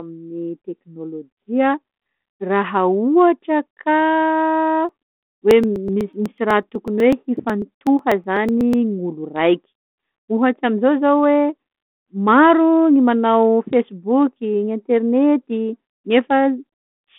amin'ny teknôlôjia raha ohatra ka hoe mis- misy raha tokony hoe hifantoha zany gny olo raiky, ohatsy am'zao zao hoe maro gny manao fesiboky, gny internety, gnefa